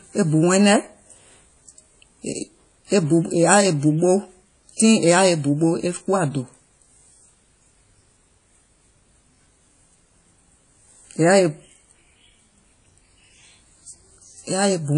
e bù wɛiŋ nɛ̀ è è è yaà e bù ɓou, tiŋ è yaà e bù ɓou, e kuwa dò,